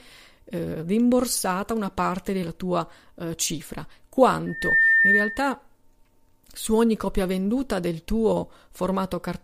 eh, rimborsata una parte della tua eh, cifra. Quanto? In realtà su ogni copia venduta del tuo formato